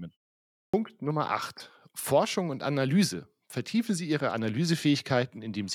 Punkt Nummer 8. Forschung und Analyse. Vertiefen Sie Ihre Analysefähigkeiten, indem